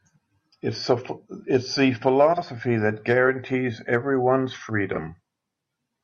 It's the philosophy that guarantees everyone's freedom.